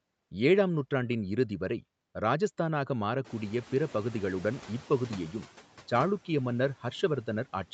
ஏழாம் நூற்றாண்டின் இறுதி வரை, ராஜஸ்தானாக மாறக்கூடிய பிற பகுதிகளுடன் இப்பகுதியையும் சாளுக்கிய மன்னர் ஹர்ஷ்வர்தனர் ஆட்சி